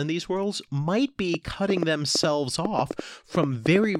in these worlds, might be cutting themselves off from very